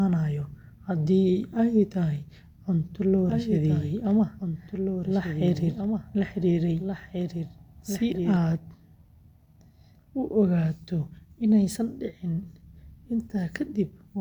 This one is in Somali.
dhammaanayo haddii ay tahay cunto la warshadeeyey ama la xidhxidhay, si aad u ogaato inaysan dhicin, intaa ka dib